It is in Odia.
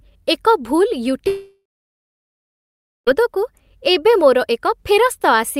ଏକ ଭୁଲ୍ ୟୁଟିଲିଟି ବାବଦକୁ ଏବେ ମୋର ଏକ ଫେରସ୍ତ